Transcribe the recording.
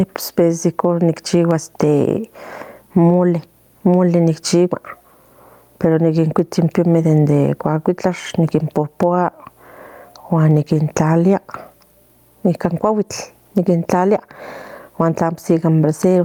veces ichigua in mole pero she kiti in pollo de cuacuitlach guan in tlalia iván cuaguitl in brasero